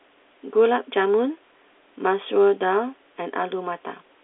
Gulab Jamun Masoor Dal and Alu Matar